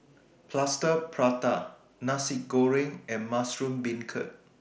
Plaster Prata Nasi Goreng and Mushroom Beancurd